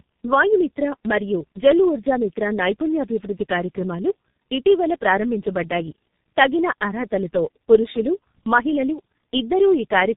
వాయుమిత్ర మరియు జల్ఊర్జామిత్ర నైపుణ్యాభివృద్ధి కార్యక్రమాలు ఇటీవల ప్రారంభించబడ్డాయి, తగిన అర్హతలతో పురుషులు, మహిళలు ఇద్దరూ ఈ